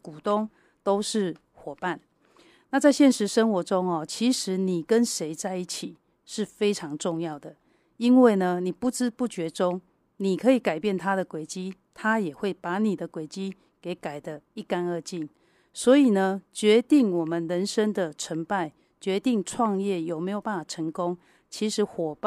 股东，都是伙伴。那在现实生活中哦，其实你跟谁在一起是非常重要的，因为呢，你不知不觉中，你可以改变他的轨迹，他也会把你的轨迹给改得一干二净。所以呢，决定我们人生的成败。决定创业有没有办法成功，其实伙